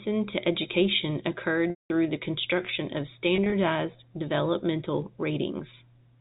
to education occurred through the construction of Standardized Developmental Ratings.